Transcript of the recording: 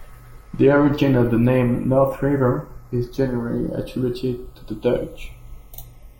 The origin of the name "North River" is generally attributed to the Dutch.